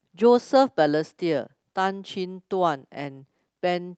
Joseph Balestier Tan Chin Tuan and Pan